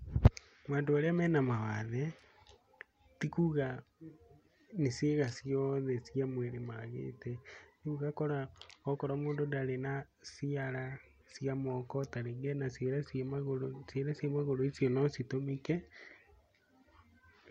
Andũ arĩa mena mawathe ti kuuga atĩ nĩ ciĩga ciothe cia mũĩrĩ maagĩte, nĩũgakora okorwo mũndũ ndarĩ na ciara cia moko ta rĩngĩ ena ciara cia magũrũ ciara cia maguro icio nocitũmĩke